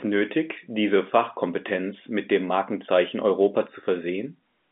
nötig, diese Fachkompetenz mit dem Markenzeichen Europa zu versehen?